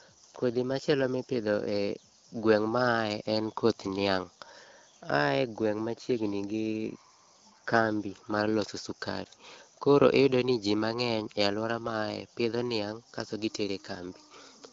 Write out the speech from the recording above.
Kodhi machielo ma ipidho e gweng' ma a ae en koth niang'. Ae e gweng' machiegni gi kambi mar loso sukari. Koro iyudo ni ji mang'eny e aluora ma a ae pidho niang' kasto gitere kambi,